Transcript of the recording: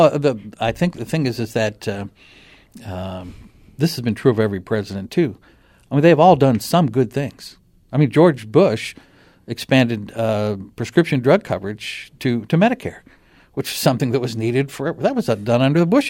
the, i think the thing is is that uh, um, this has been true of every president too i mean they've all done some good things i mean george bush expanded uh, prescription drug coverage to, to medicare which is something that was needed forever that was done under the bush